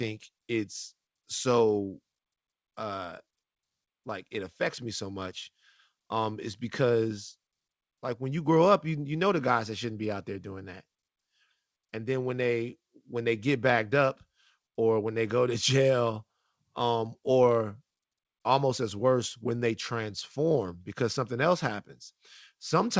think it's so uh like it affects me so much um is because like when you grow up you you know the guys that shouldn't be out there doing that. And then when they when they get bagged up or when they go to jail um or almost as worse when they transform because something else happens.